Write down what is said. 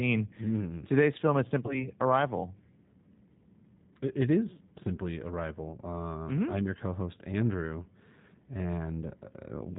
Sheen. Mm. Today's film is simply Arrival. It is simply Arrival. Uh, mm-hmm. I'm your co host, Andrew, and uh,